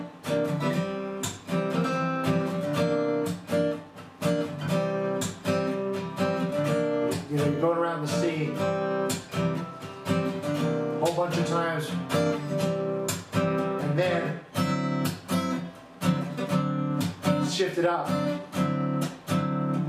bunch of times. And then shift it up.